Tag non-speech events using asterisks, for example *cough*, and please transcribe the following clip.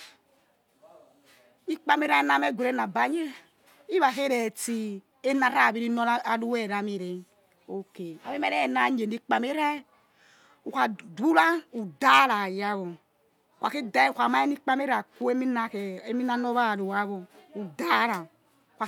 *noise* ikpamerah na your meh guere aba nieh he ra khere tse eni ari aviri nor rue ramire oki abi meh re na nye ni kpameenah who kha dura. Who dara ya wa̱ wo who kha khei da̱ who̱ kha mai eni na nor weharoyawo who kha